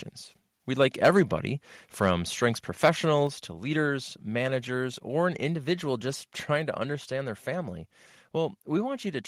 questions. We'd like everybody, from strengths professionals to leaders, managers, or an individual just trying to understand their family. Well, we want you to